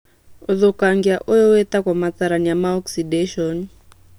ũthũkangia ũyũ wĩtagwo matarania ma oxidation